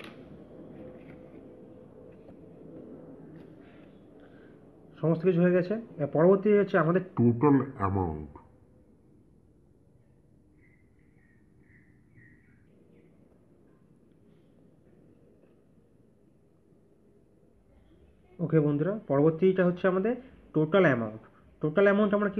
সমস্ত কিছু হয়ে গেছে পরবর্তী হচ্ছে আমাদের টোটাল অ্যামাউন্ট ওকে বন্ধুরা পরবর্তীটা হচ্ছে আমাদের টোটাল অ্যামাউন্ট টোটাল অ্যামাউন্ট আমরা কি